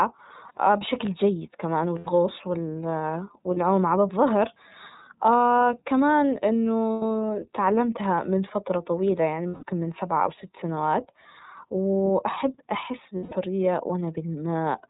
بشكل جيد كمان والغوص وال- والعوم على الظهر كمان إنه تعلمتها منفترة طويلة, يعني ممكن من سبع أو ست سنوات, و أحب أحس بالحرية, وانا بالماء,